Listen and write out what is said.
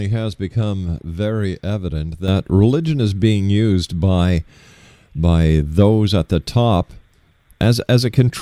has become very evident that religion is being used by by those at the top as as a